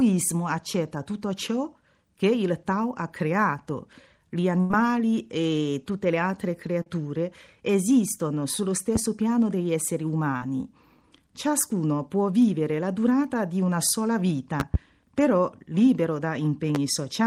taoismo accetta tutto ciò che il Tao ha creato. Gli animali e tutte le altre creature esistono sullo stesso piano degli esseri umani. Ciascuno può vivere la durata di una sola vita, però libero da impegni sociali.